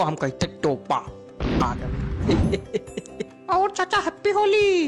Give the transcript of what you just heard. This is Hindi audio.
हम कहते टोपा और चाचा हैप्पी होली